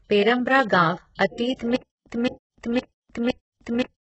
पेरमब्रा गाँव अतीत